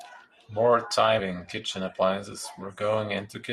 More time kitchen appliances were going into